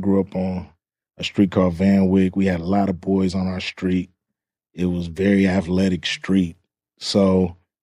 grew up on a street called Van Wick. We had a lot of boys on our street. It was very athletic street. So